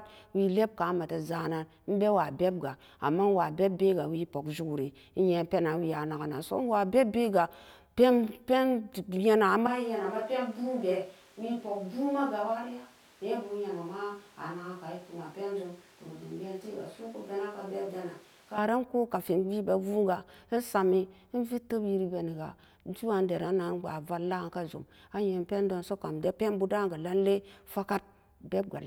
e ma tee janen e bee wa beb ga e a tee janen e beb bee ga e poki ju ki re e yen peenan e ma naken nan so e wa beb bee ga pen tok ye na ma, wee pok boo ma gaba daiya a nekan pooma pen jum dem ga'an te ga su'u ku bena né karan ko kafan wee bee wo'an ga a sami e vet tep rire beni ga su'uan daran ma valla na gka jum pendon so kam da pen boodaga nanlee, falekat beb ga